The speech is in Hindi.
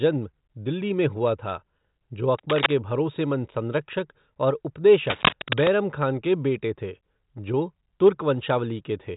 जन्म दिल्ली में हुआ था, जो अकबर के भरोसेमंद संरक्षक और उपदेशक बैरम खान के बेटे थे, जो तुर्क वंशावली के थे।